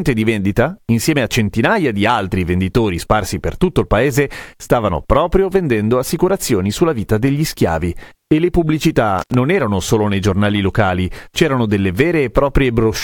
di vendita, insieme a centinaia di altri venditori sparsi per tutto il paese, stavano proprio vendendo assicurazioni sulla vita degli schiavi. E le pubblicità non erano solo nei giornali locali, c'erano delle vere e proprie brochure